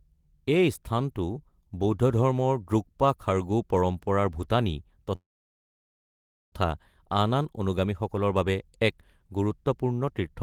এই স্থানটো বৌদ্ধ ধৰ্মৰ দ্ৰুক্পা খাৰগু পৰম্পৰাৰ ভূটানী তথা আন আন অনুগামীসকলৰ বাবে এক গুৰুত্বপূৰ্ণ